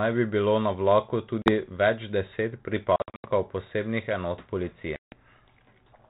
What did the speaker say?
naj bi bilo na vlaku tudi več deset pripadnikov posebnih enot policije.